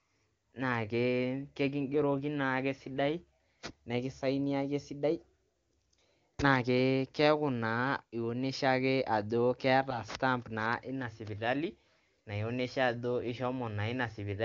naake keking'eroki naake esidai, nekisigniaki naake esidai, naake keeku naa ionyesha ake ajo keeta stamp ina sipitali naonyesha ajo ishomo naa ina sipitali